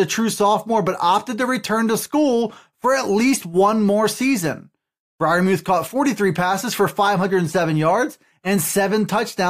a true sophomore, but opted to return to school for at least one more season. Muth caught 43 passes for 507 yards and seven touchdowns